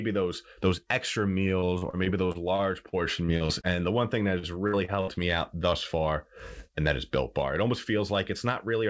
maybe those those extra meals or maybe those large portion meals. And the one thing that has really helped me out thus far, and that is Built Bar. It almost feels like it's not really